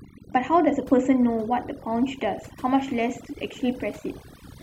but how does a person know what the plunger does how much less to actually press it